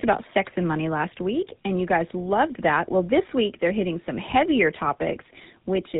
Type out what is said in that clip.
about sex and money last week, and you guys loved that. Well, this week they're hitting some heavier topics, which